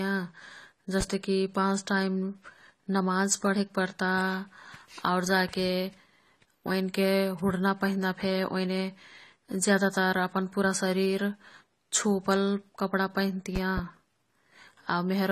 जस्तेकी पाँच टाईमनमाज पढेक् पर्ता। आउर जाके ओईन् के हुड्ना पैंधना फे ओईने ज्यादा तर अपन पुरा शरीर छोपल कपडा पैंधतियाँ। आउ मेहर्वा